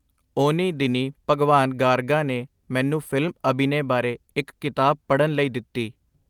ਉਹਨੀਂ ਦਿਨੀਂ ਭਗਵਾਨ ਗਾਰਗਾ ਨੇ ਮੈਨੂੰ ਫਿਲਮ-ਅਭਿਨੇ ਬਾਰੇ ਇਕ ਕਿਤਾਬ ਪੜ੍ਹਨ ਲਈ ਦਿੱਤੀ.